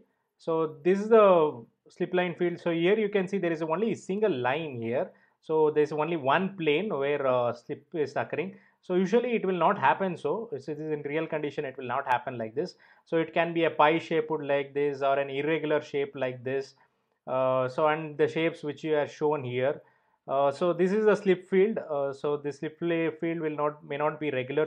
So this is the slip line field. So here you can see there is only a single line here so there is only one plane where uh, slip is occurring. So usually it will not happen so, it is in real condition it will not happen like this. So it can be a pie shape like this or an irregular shape like this. Uh, so and the shapes which you are shown here. Uh, so this is a slip field. Uh, so the slip field will not may not be regular